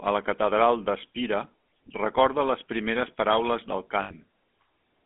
a la Catedral d'Espira recorda les primeres paraules del cant.